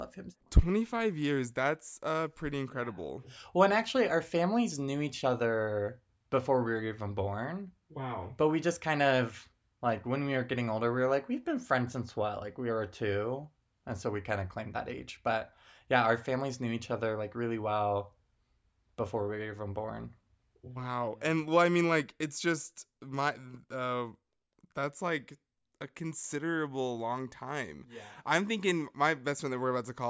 love him. 25 years, that's uh, pretty incredible. Well, and actually, our families knew each other before we were even born. Wow. But we just kind of, like, when we were getting older, we were like, we've been friends since what? Like, we were two. And so we kind of claimed that age. But yeah, our families knew each other, like, really well before we were even born. Wow. And, well, I mean, like, it's just my, uh, that's like a considerable long time. Yeah. I'm thinking my best friend that we're about to call